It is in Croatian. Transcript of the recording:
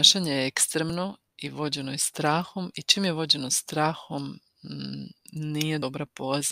je ekstremno i vođeno je strahom i čim je vođeno strahom mm, nije dobra